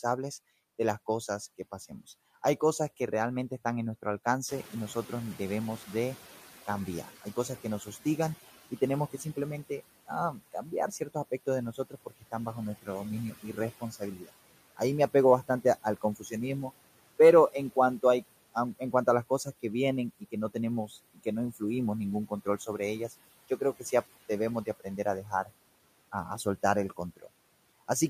responsables de las cosas que pasemos. Hay cosas que realmente están en nuestro alcance y nosotros debemos de cambiar. Hay cosas que nos hostigan y tenemos que simplemente ah, cambiar ciertos aspectos de nosotros porque están bajo nuestro dominio y responsabilidad. Ahí me apego bastante al confucianismo, pero en cuanto hay en cuanto a las cosas que vienen y que no tenemos y que no influimos ningún control sobre ellas, yo creo que sí debemos de aprender a dejar, a, soltar el control. Así